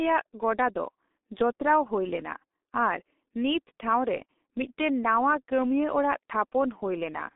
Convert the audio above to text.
ᱨᱮᱭᱟᱜ ᱜᱚᱰᱟᱫᱚ ᱡᱚᱛᱨᱟᱣ ᱦᱳᱭ ᱞᱮᱱᱟ ᱟᱨ ᱱᱤᱛ ᱴᱷᱟᱣᱨᱮ ᱢᱤᱫᱴᱟᱝ ᱱᱟᱣᱟ ᱠᱟᱹᱢᱤᱭᱟ ᱚᱲᱟᱜ ᱛᱷᱟᱯᱚᱱ ᱦᱳᱭ ᱞᱮᱱᱟ ᱾